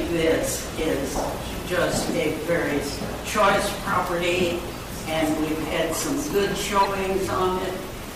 this is just a very choice property and we've had some good showings on it,